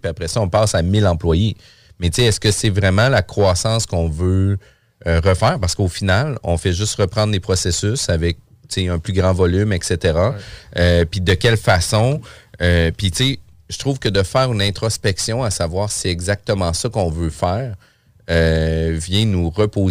Puis après ça, on passe à 1000 employés. Mais tu sais, est-ce que c'est vraiment la croissance qu'on veut euh, refaire? Parce qu'au final, on fait juste reprendre les processus avec un plus grand volume, etc. Euh, puis de quelle façon? Euh, puis tu sais, je trouve que de faire une introspection à savoir si c'est exactement ça qu'on veut faire, euh, vient nous repositionner